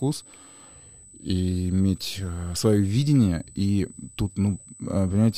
вкус и иметь э, свое видение. И тут, ну, э, понимаете,